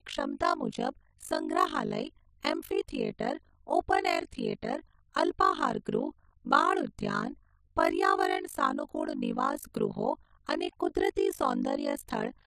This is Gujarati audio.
ક્ષમતા મુજબ સંગ્રહાલય, amphitheatre, open air theatre, અલ્પાહારગૃહ, બાળઉદ્યાન, પર્યાવરણ સાનુકૂળ નિવાસગૃહો અને કુદરતી સૌંદર્ય સ્થળ